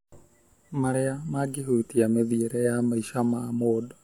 marĩa mangĩhutia mĩthiĩre ya maica ma mũndũ.